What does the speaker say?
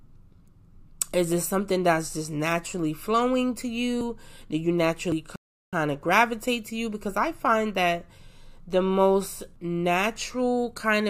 is this something that's just naturally flowing to you? Do you naturally kind of gravitate to you? Because I find that the most natural kind